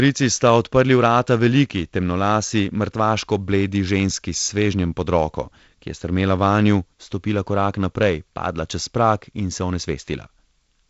sta odprli vrata veliki, temnolasi, mrtvaško bledi ženski s svežnjem pod roko, ki je strmela vanju, stopila korak naprej, padla čez prag in se onesvestila.